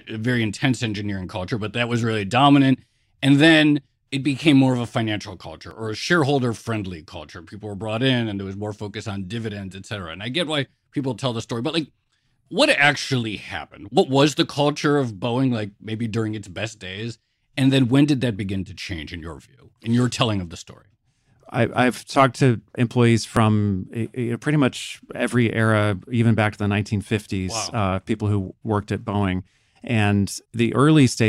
a very intense engineering culture, but that was really dominant. And then it became more of a financial culture or a shareholder friendly culture. People were brought in and there was more focus on dividends, et cetera. And I get why people tell the story, but like, what actually happened? What was the culture of Boeing like maybe during its best days? And then when did that begin to change in your view, in your telling of the story? I, have talked to employees from you eh, know, eh, pretty much every era, even back to the 1950s, wow. uh, people who worked at Boeing. And the early stage